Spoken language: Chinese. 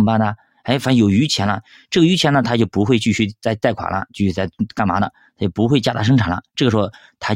么办呢？哎，反正有余钱了，这个余钱呢，他就不会继续再贷款了，继续在干嘛呢？他就不会加大生产了。这个时候，他